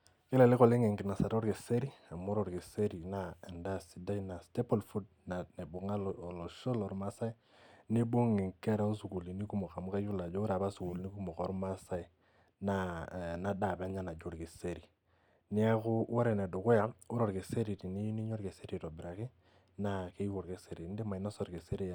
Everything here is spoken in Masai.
Kelelek oleng' enkinasata orkeseri amu ore orkeseri naa endaa sidai naa staple food naibung'a lo olosho lormaasae nibung inkera osukuluni kumok amu kayiolo ajo ore apa isukulini kumok ormaasae naa eh ena daa apa enya naji orkeseri niaku ore enedukuya ore orkeseri teniu ninyia orkeseri aitobiraki naa keiu orkeseri indim ainosa orkeseri